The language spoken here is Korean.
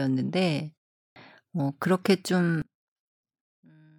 거였는데 어, 그렇게 좀 음,